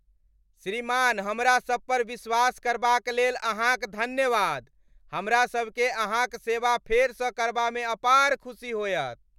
श्रीमान हमरा सबपर विश्वास करबाक लेल अहाँक धन्यवाद। हमरा सभकेँ अहाँक सेवा फेरसँ करबामे अपार खुशी होयत।